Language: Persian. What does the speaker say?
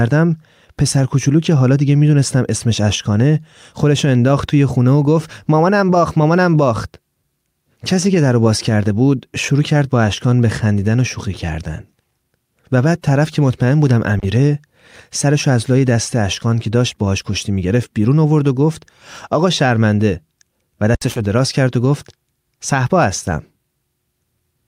کردم پسر کوچولو که حالا دیگه میدونستم اسمش اشکانه خودش رو انداخت توی خونه و گفت مامانم باخت مامانم باخت کسی که در باز کرده بود شروع کرد با اشکان به خندیدن و شوخی کردن و بعد طرف که مطمئن بودم امیره سرشو از لای دست اشکان که داشت باهاش کشتی میگرفت بیرون آورد و گفت آقا شرمنده و دستشو دراز کرد و گفت صحبا هستم